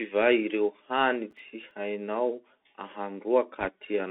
va ireo hany tsy hainao ahandroa ka tianao